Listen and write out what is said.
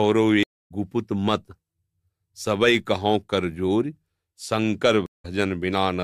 और गुपुत मत सबई कहो कर जोर शंकर भजन बिना नर